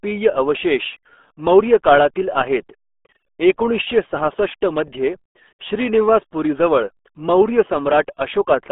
अवशेष मौर्य काळातील आहेत, एकोणीसशे सहासष्ट मध्ये, श्रीनिवासपुरीजवळ मौर्य सम्राट अशोकाचा